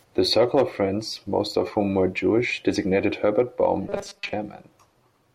The circle of friends, most of whom were Jewish, designated Herbert Baum as chairman.